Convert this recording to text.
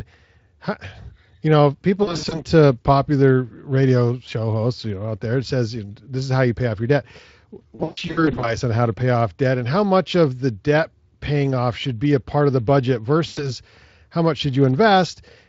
how, you know people listen to popular radio show hosts you know out there it says you know, this is how you pay off your debt what's your advice on how to pay off debt and how much of the debt paying off should be a part of the budget versus how much should you invest